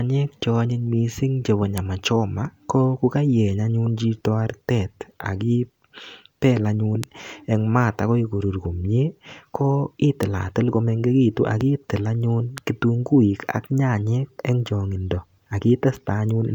panyek cheanyiny mising chepo nyama choma, ko kokaieny anyun chito artet akipel anyun eng mat akoi korur komie. Ko itilatil komengekitu akitil anyun kitunguik ak nyanyek eng chonyindo ak iteste anyun